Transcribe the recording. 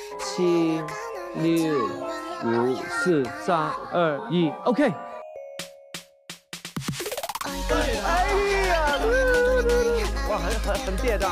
七六五四三二一，OK。哎呀！哇，很很很跌宕，